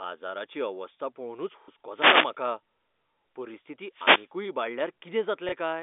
बाजाराची अवस्था पळोवनूच हुस्को जाता म्हाका? परिस्थिती आनीकूय इबाडल्यार कितें जातलें काय?